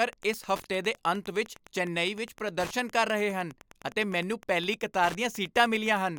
ਇਸ ਹਫ਼ਤੇ ਦੇ ਅੰਤ ਵਿੱਚ ਚੇਨਈ ਵਿੱਚ ਪ੍ਰਦਰਸ਼ਨ ਕਰ ਰਹੇ ਹਨ ਅਤੇ ਮੈਨੂੰ ਪਹਿਲੀ ਕਤਾਰ ਦੀਆਂ ਸੀਟਾਂ ਮਿਲੀਆਂ ਹਨ!